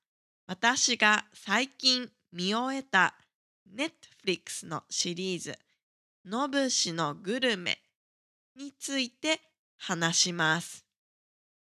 私が最近見終えた Netflix のシリーズ「のぶしのグルメ」について話します。